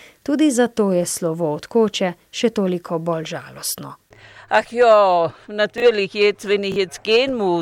Tudi zato je slovo od koče še toliko bolj žalostno. Ah, ja, natürlich, jetzt, wenn ich jetzt gehen muss,